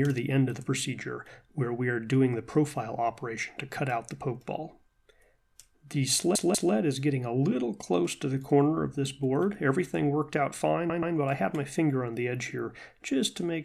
near the end of the procedure, where we are doing the profile operation to cut out the poke ball. The sled is getting a little close to the corner of this board. Everything worked out fine, but I had my finger on the edge here just to make